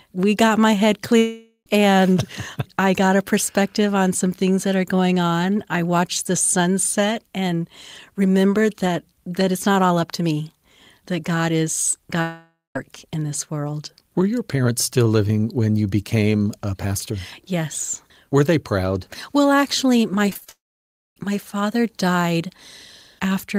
we got my head cleared and I got a perspective on some things that are going on. I watched the sunset and remembered that, that it's not all up to me, that God is, God work in this world. Were your parents still living when you became a pastor? Yes. Were they proud? Well, actually, my father my father died after